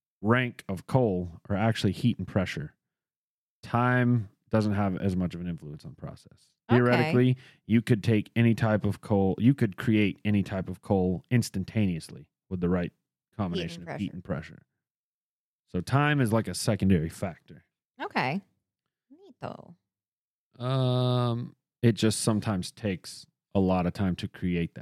rank of coal are actually heat and pressure. Time doesn't have as much of an influence on process. Theoretically, okay. you could take any type of coal, you could create any type of coal instantaneously with the right combination heat of pressure. heat and pressure. So time is like a secondary factor. Okay. Neat though. Um it just sometimes takes a lot of time to create that,